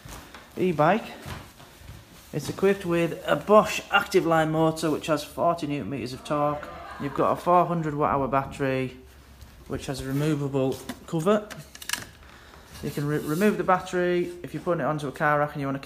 e-bike. It's equipped with a Bosch Active Line motor which has 40 newton meters of torque. You've got a 400 watt hour battery which has a removable cover. You can re remove the battery if you're putting it onto a car rack and you want to